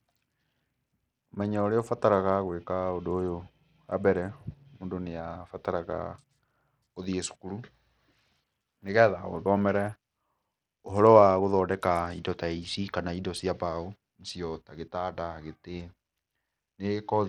Ũmenyo ũrĩa ũbataraga gwĩka ũndũ ũyũ wa mbere, mũndũ nĩ abataraga ũthiĩ cukuru, nĩgetha ũthomere ũhoro wa gũthondeka indo ta ici kana indo cia mbaũ nĩcio ta gĩtanda, gĩtĩ, nĩ kothi